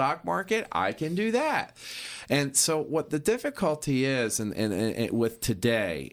stock market, I can do that. And so, what the difficulty is, and, and, and with today,